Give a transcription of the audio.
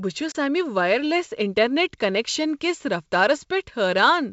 بہٕ چھس امہ وائرلیس انٹرنیٹ کنیکشس کس رفتارسپیٹھ حیران ۔